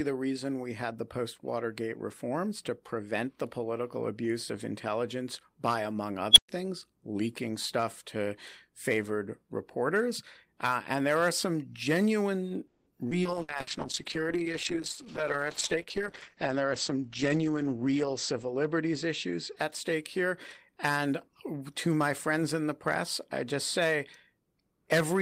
the reason we had the post Watergate reforms to prevent the political abuse of intelligence by, among other things, leaking stuff to favored reporters. Uh, and there are some genuine, real national security issues that are at stake here. And there are some genuine, real civil liberties issues at stake here. And to my friends in the press, I just say